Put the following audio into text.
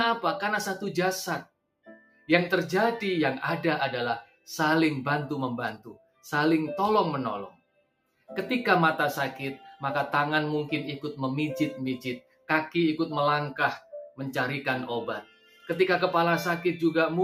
apa? Karena satu jasad. Yang terjadi yang ada adalah saling bantu membantu, saling tolong menolong. Ketika mata sakit, maka tangan mungkin ikut memijit-mijit, kaki ikut melangkah mencarikan obat. Ketika kepala sakit juga